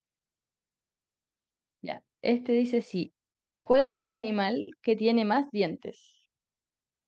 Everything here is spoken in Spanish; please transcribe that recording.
Ya. Este dice sí. ¿Cuál animal que tiene más dientes?